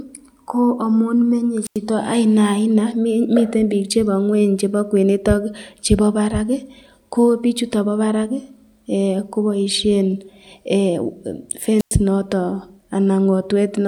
ko amun menye chito ainaaina, miten bik chebo ngweny chebo kwenet ak chebo barak, ko bichutan bo barak ko baisyen fence noton anan ngotwet